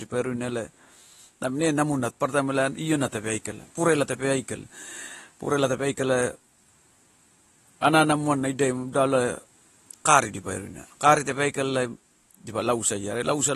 tadipa iruina elae namini ine namuna papara taim iona tape aikala, purela tape aikala, purela tapa aikala, ana anamuana idai m ida loai kari dip a iruina, kari tape aikala dipa lausaia, are lausala